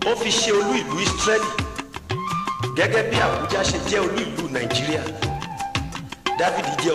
ó fi ṣe olú ìlú Ísírẹ́lì gẹ́gẹ́ bí Àbújá ṣe jẹ́ olú ìlú Nàìjíríà Dávidi jẹ́